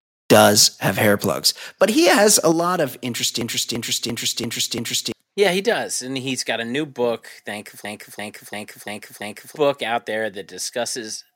does have hair plugs, but he has a lot of interesting Yeah, he does. And he's got a new book, thankfully book out there that discusses